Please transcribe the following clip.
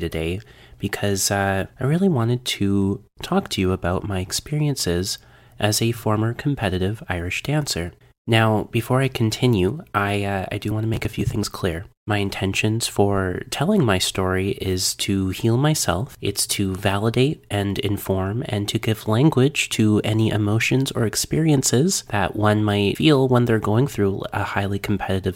today because uh, I really wanted to talk to you about my experiences as a former competitive Irish dancer. Now, before I continue, I, uh, I do want to make a few things clear. My intentions for telling my story is to heal myself, it's to validate and inform, and to give language to any emotions or experiences that one might feel when they're going through a highly competitive